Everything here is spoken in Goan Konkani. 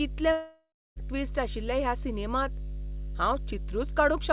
कितले ट्विस्ट आशिल्ले ह्या सिनेमांत! हांव चित्रूच काडूंक